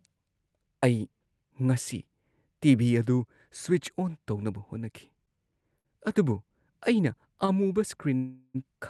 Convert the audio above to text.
ꯑꯩ ꯉꯁꯤ T. V. ꯑꯗꯨ ꯁ꯭ꯋꯤꯆ ꯑꯣꯟ ꯇꯧꯅꯕ ꯍꯣꯠꯅꯈꯤ ꯑꯗꯨꯕꯨ ꯑꯩꯅ ꯑꯃꯨꯕ ꯁ꯭ꯀ꯭ꯔꯤꯟ